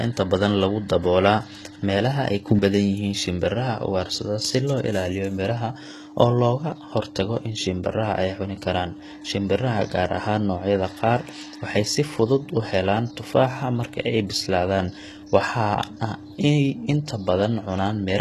inta badan loogu daboolaa meelaha ay ku badan yihiin shimbiraha ugaarsada si loo ilaaliyo miraha oo looga hortago in shimbiraha ay cuni karaan. Shimbiraha, gaar ahaan noocyada qaar, waxay si fudud u helaan tufaaxa marka ay bislaadaan, waxaana ay inta badan cunaan